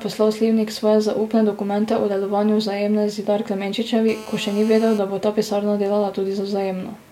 poslal Slivnik svoje zaupne dokumente o delovanju Vzajemne Zidar Klemenčičevi, ko še ni vedel, da bo ta pisarna delala tudi za Vzajemno.